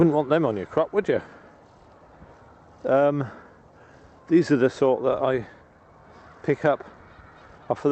wouldn't want them on your crop, would you? Um, these are the sort that I pick up off of